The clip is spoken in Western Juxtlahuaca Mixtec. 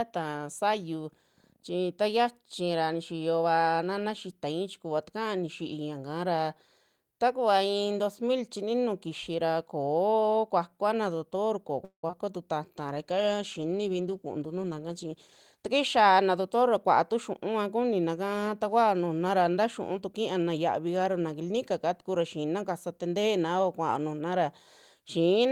taata sayu chi taa yiachi ra nixiyova nana xitaai chi kuva ka'a niixiña kara taku i'i dos mil chininu kixi ra ko'o kuakua na doctor, ko'o kuakua tu taata ra ika xinivintu kuntu nujuna kaa, chi takixaa naa doctor kuaa tu xu'unva kuninaka takuao nujuna ra nta xu'un tu na xiavika ra na clinica tukura xiina kasa antendenao kuao nujuna ra, xiinaka